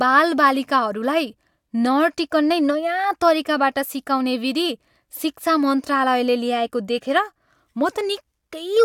बालबालिकाहरूलाई नरटिकन नै नयाँ तरिकाबाट सिकाउने विधि शिक्षा मन्त्रालयले ल्याएको देखेर म त निकै